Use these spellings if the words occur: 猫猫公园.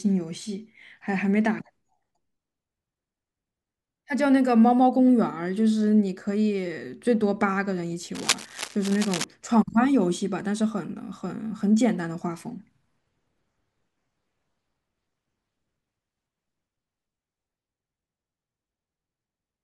新游戏，还还没打。它叫那个猫猫公园儿，就是你可以最多八个人一起玩儿，就是那种闯关游戏吧，但是很很很简单的画风。